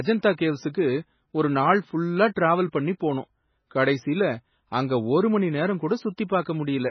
அஜந்தா கேவ்ஸுக்கு ஒரு நாள் ஃபுல்லா ட்ராவல் பண்ணி போனோம், கடைசில அங்க ஒரு மணிநேரம் கூட சுத்திப் பார்க்க முடியல.